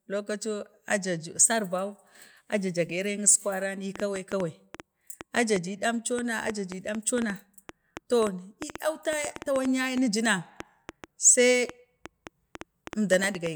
lokacu a ja ju sarban, a jaje rin əskwari, ce kawai kawai a ku ja ɗam co na ajaji dam, co na a jaji ɗam co na, to ee ɗan ta wan yaye ni ji na, se əmdan nan gayik